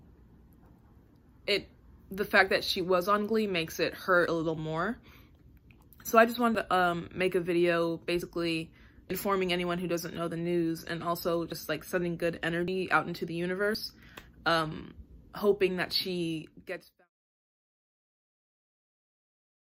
it the fact that she was on Glee makes it hurt a little more. So I just wanted get a, um make a video basically informing anyone who doesn't know the news and also just like sending good energy out into the universe. Um hoping that she gets found okay, alive. Um